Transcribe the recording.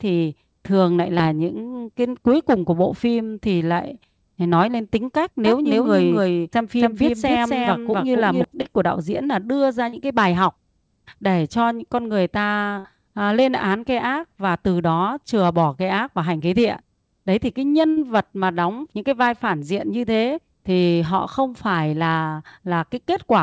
thì thường lại là những cái cuối cùng của bộ phim thì lại nói lên tính cách nếu như người xem phim biết xem và cũng như là mục đích của đạo diễn là đưa ra những cái bài học để cho những con người ta à, lên án cái ác và từ đó chừa bỏ cái ác và hành cái thiện đấy thì cái nhân vật mà đóng những cái vai phản diện như thế thì họ không phải là là cái kết quả